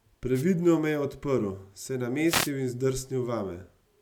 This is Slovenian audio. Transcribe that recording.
Previdno me je odprl, se namestil in zdrsnil vame.